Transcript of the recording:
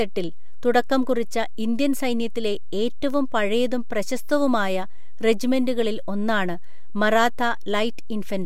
തുടക്കംകുറിച്ച, Indian സൈന്യത്തിലെ ഏറ്റവും പഴയതും പ്രശസ്തവുമായ റെജിമെന്റുകളിൽ ഒന്നാണ് 'മറാത്ത ലൈറ്റ് ഇൻഫൻട്രി'.